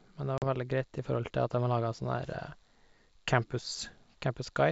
Men det veldig greit i forhold til at dem har laga sånn herre campus campusguide.